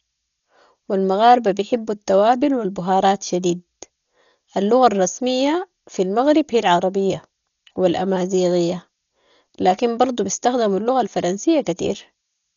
و المغاربة بحبوا التوابل والبهارات شديد. اللغة الرسمية في المغرب هي العربية و ال امازيغية لكن برضو بستخدموا اللغة الفرنسية كتير.